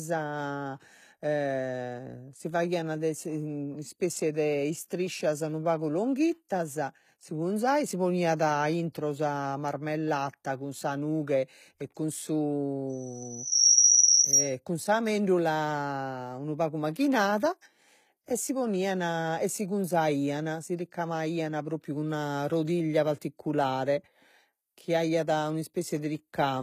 sa si faghian de ispessia de istriscias unu pagu longhittas, si cunzaiat, si poniat intro sa marmellada, cun sa nughe e cun su e cun sa mendula, unu pagu maghinada e si ponian e si cunzaian, si ricamaian propriu cun una rodiglia particulare, chi aiat un'ispessia de ricamu